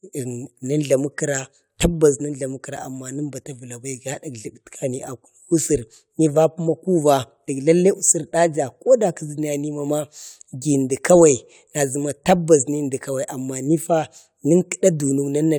ən nən jlamu kəra, tabbas nən jlamu amma nən bata vərabai gada jləbətka nai kunuk a usur, ni va puma kuva dək lallai usur daja, koda kəʒəyini ma gi əmdi kawai, na ʒənama tabbas ni əmdə kawai amma nifa nən kəda dunu nan na